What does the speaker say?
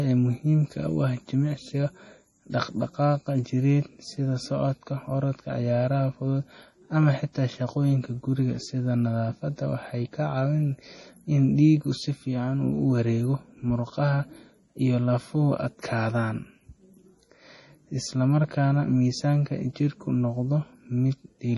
ee muhiimka ah waa jimicsiga. Dhaqdhaqaaq jireed sida socodka, orodka, ciyaaraha fudud, ama xitaa shaqooyinka guriga sida nadaafadda waxay ka caawiyaan in dhiiggu si fiican u wareego, murqaha iyo lafuhu adkaadaan, isla markaana miisaanka jidhku noqdo mid